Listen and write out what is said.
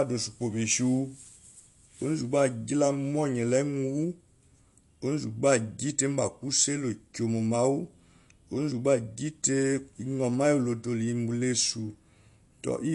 adaosukpo gbá ishou ónzu gba agi té ta monye la ewunwo gba iyitei iyi